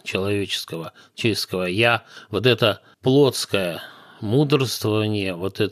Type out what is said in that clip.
человеческого, человеческого «я», вот это плотское мудрствование, вот это